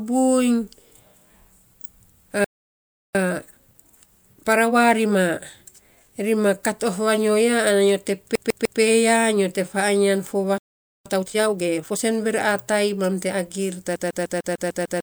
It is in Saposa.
buiny parawa ri ma ri ma kat ot vanyo ya ana nyo te pee ya, nyo te faainy fo vatau tsiau ge fo sen virr atai mam te agiir tan